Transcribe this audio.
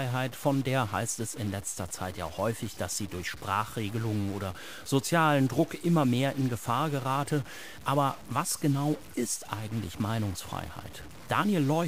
von der heißt es in letzter Zeit ja häufig, dass sie durch Sprachregelungen oder sozialen Druck immer mehr in Gefahr gerate. Aber was genau ist eigentlich Meinungsfreiheit? Daniel Leuk